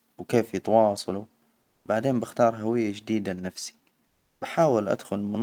وكيف يتواصلوا بعدين بأختار هوية جديدة لنفسي، بحاول أدخل